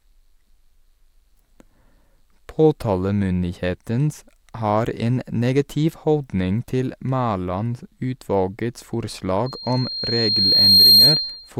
Påtalemyndigheten har en negativ holdning til Mæland-utvalgets forslag om regelendringer